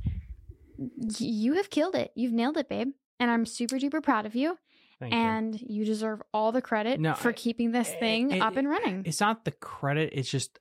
you have killed it you've nailed it babe and i'm super duper proud of you Thank and you. you. deserve all the credit no, for I, keeping this thing it, up and running it's not the credit it's just